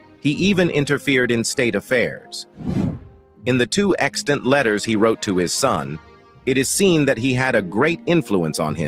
He even interfered in state affairs. In the two extant letters he wrote to his son, it is seen that he had a great influence on